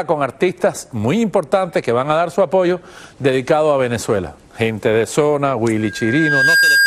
con artistas muy importantes que van a dar su apoyo dedicado a Venezuela. Gente de zona, Willy Chirino, no se lo